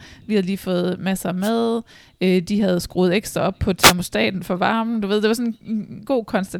vi havde lige fået masser af mad, øh, de havde skruet ekstra op på termostaten for varmen, du ved, det var sådan en god konstellation